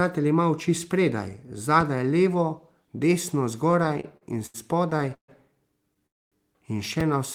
pisatelj ima oči spredaj, zadaj, levo, desno, zgoraj in spodaj in še na